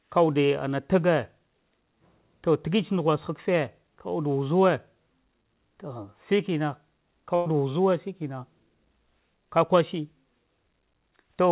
kawude am tagi to tagi tsa nah usgha kafi va wuɗe wuzuwe to shika ka wuda wuzuwe shikina ka kwushi to